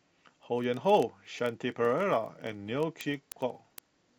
Ho Yuen Hoe Shanti Pereira and Neo Chwee Kok